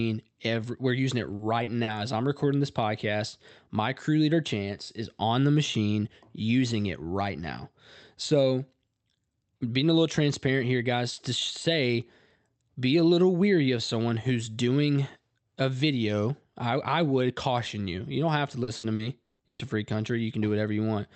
every we're using it right now as I'm recording this podcast. My crew leader Chance is on the machine using it right now. So, being a little transparent here guys to say be a little weary of someone who's doing a video. I, I would caution you. You don't have to listen to me. It's a free country. You can do whatever you want.